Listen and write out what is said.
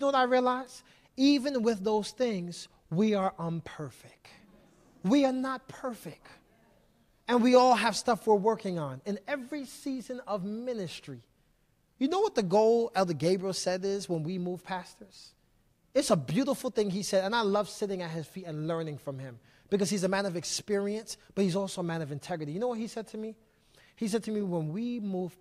know what I realize? Even with those things, we are imperfect. We are not perfect. And we all have stuff we're working on in every season of ministry. You know what the goal Elder Gabriel said is when we move pastors? It's a beautiful thing he said, and I love sitting at his feet and learning from him because he's a man of experience, but he's also a man of integrity. You know what he said to me? He said to me, When we move